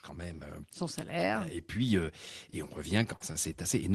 quand même euh, son salaire. Et puis, et on revient quand ça s'est tassé. Et